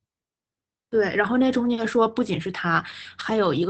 对，然后那中介说，不仅是他，还有一个